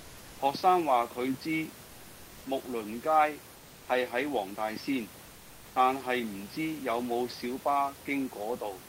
學生話佢知睦鄰街係喺黃大仙，但係唔知有冇小巴經嗰度